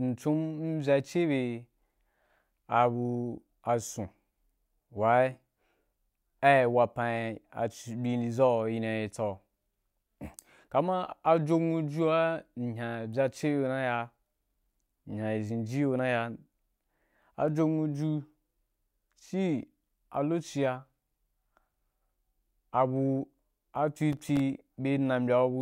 Mcun m vya che yi be abu asun wa’i ai wapan i, ibi na’i zau i na yi tsa’u, kama a jo nwun ju’a m hyan v’yache gi yo nai ya m’hian zenji ri yo ‘a a go nwu ju ci a lokoci’a abu a tswi tswi bye na mbya na